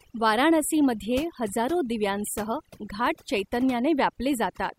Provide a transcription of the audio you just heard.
वाराणसीमध्ये हजारो दिव्यांसह घाट चैतन्याने व्यापले जातात.